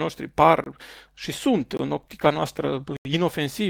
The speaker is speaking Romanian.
noștri par și sunt în optica noastră inofensivi,